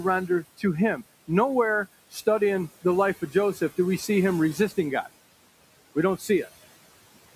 surrender to him. Nowhere studying the life of Joseph do we see him resisting God. We don't see it.